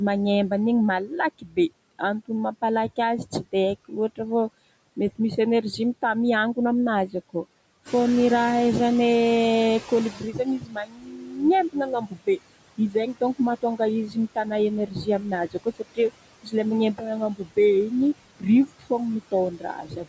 magnembana igny malaky be. Antony mampalaky azy tsy dia haiko loatra fô mety misy énergie mita- miangona aminazy akao. Fô ny raha ahaizanay kôlibria zegny, izy magnembana agnambo be. Izegny donko mahatonga izy mitana énergie aminazy akao satria izy le magnembana agnambo be igny, rivotra fogna mitondra azy